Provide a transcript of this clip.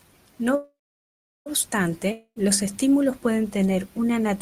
No obstante, los estímulos pueden tener una